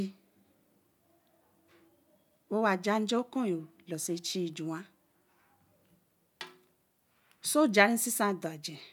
Te'wa genge oku-ō losi ɛchi juū. Oso ogeru resisa torāgɛ